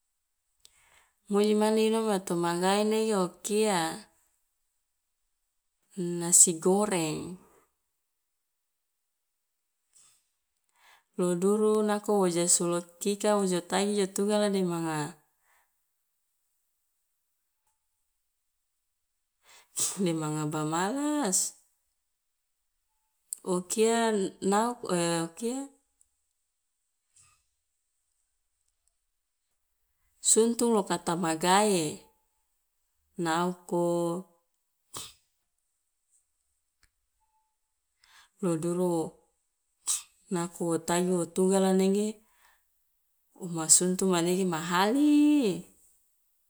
Ngoi mane inomo to magae nege o kia nasi goreng lo duru nako wa jo sulo kika wo jo tagi jo tugala de manga pamalas. O kia naok o kia suntung loka ta magae, naoko lo duru nako wo tagi wo tugala nege o ma suntung manege ma hali,